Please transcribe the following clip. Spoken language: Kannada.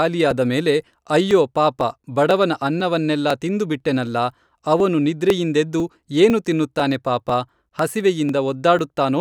ಖಾಲಿಯಾದಮೇಲೆ ಅಯ್ಯೋ ಪಾಪ ಬಡವನ ಅನ್ನವನ್ನೆಲ್ಲಾ ತಿಂದು ಬಿಟ್ಟೆನಲ್ಲಾ ಅವನು ನಿದ್ರೆಯಿಂದೆದ್ದು ಏನು ತಿನ್ನುತ್ತಾನೆ ಪಾಪ, ಹಸಿವೆಯಿಂದ ಒದ್ದಾಡುತ್ತಾನೋ